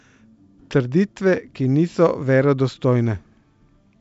Trditve, ki niso verodostojne.